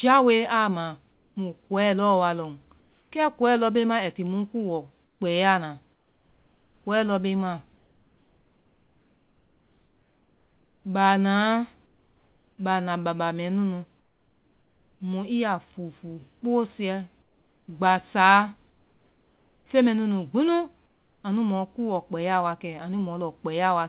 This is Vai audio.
jaoe, aa ma mui kɔɔɛ lɔɔ wa lɔŋ. kɛ kɔɔ lɔ ben maa aiti mu kuuɔ kpɛɛyana kɔɔɛ lɔben maa baana, baana baba mɛɛ nuu nuu, mɔ i yaa fuufuu, kpoosiye, gbasaa, feŋ mɛɛ nunu gbi nu. anui mɔ kuuɔ kpɛɛya wa kɛ. anui mɔ lɔ kpɛɛya wa